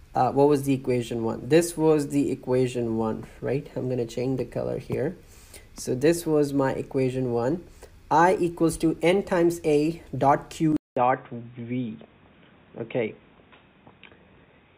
Uh, what was the equation one? This was the equation one, right? I'm going to change the color here. So this was my equation one. I equals to n times a dot q dot v. Okay,